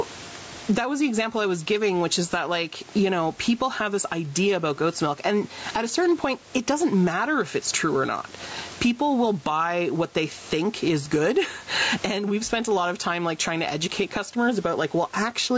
that was the example I was giving, which is that, like, you know, people have this idea about goat's milk. And at a certain point, it doesn't matter if it's true or not. People will buy what they think is good. And we've spent a lot of time, like, trying to educate customers about, like, well, actually,